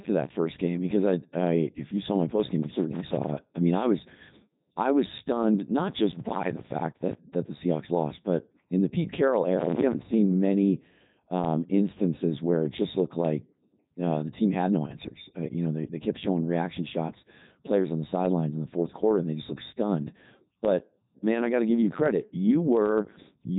to that first game because I, I if you saw my post game, you certainly saw it. I mean, I was I was stunned not just by the fact that that the Seahawks lost, but in the Pete Carroll era, we haven't seen many um, instances where it just looked like uh, the team had no answers. Uh, you know, they, they kept showing reaction shots, players on the sidelines in the fourth quarter, and they just looked stunned. But man, I got to give you credit. You were you